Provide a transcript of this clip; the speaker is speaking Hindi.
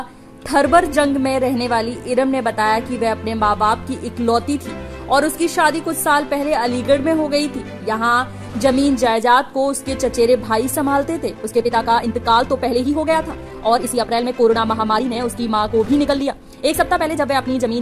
थरबर जंग में रहने वाली इरम ने बताया कि वह अपने माँ बाप की इकलौती थी और उसकी शादी कुछ साल पहले अलीगढ़ में हो गई थी यहाँ जमीन जायदाद को उसके चचेरे भाई संभालते थे उसके पिता का इंतकाल तो पहले ही हो गया था और इसी अप्रैल में कोरोना महामारी ने उसकी माँ को भी निकल लिया एक सप्ताह पहले जब वह अपनी जमीन